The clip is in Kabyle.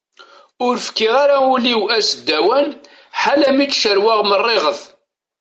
Ur kfiɣ aswir-iw aseddawan ḥala mi tt-cerweɣ merriɣet.